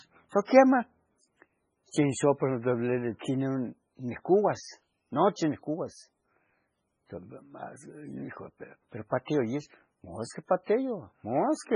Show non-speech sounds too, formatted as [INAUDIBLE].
quitoua quemah [UNINTELLIGIBLE] nihcouas, nochi nihcouas, toua pero mas hijo pero patioh is, Musqui paioh musqui